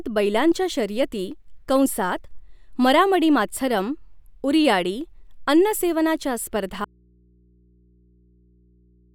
बैलांच्या शर्यती कंसात मरामडिमात्सरम, उरियाडी, अन्नसेवनाच्या स्पर्धा,